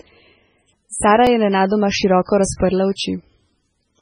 Sara je nenadoma široko razprla oči.